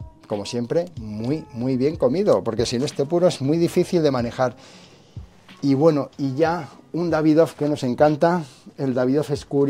como siempre, muy, muy bien comido, porque si no este puro es muy difícil de manejar. Y bueno, y ya un Davidoff que nos encanta, el Davidoff Escurio,